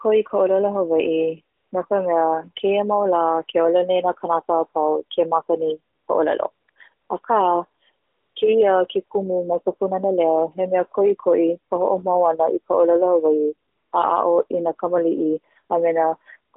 ka ʻōlelo hawaii no ka mea, keia mau lā ke ʻōlelo nei na kanaka apau ke make nei ka ʻōlelo aka kēia kumu mai ka punana leo he mea koʻikoʻi ka hoʻomau ʻana i ka ʻōlelo hawaii a aʻo i nā kamaliʻi me na